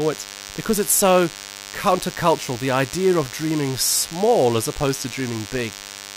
it because it's so countercultural. The idea of dreaming small as opposed to dreaming big